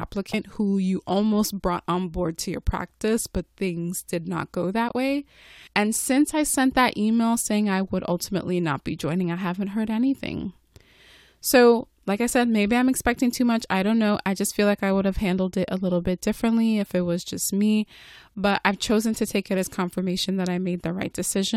applicant who you almost brought on board to your practice, but things did not go that way. And since I sent that email saying I would ultimately not be joining, I haven't heard anything. So, like I said, maybe I'm expecting too much. I don't know. I just feel like I would have handled it a little bit differently if it was just me. But I've chosen to take it as confirmation that I made the right decision.